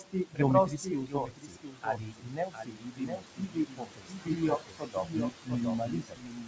Preprosti geometrijski vzorci ali nevsiljivi motivi popestrijo sodobni minimalizem.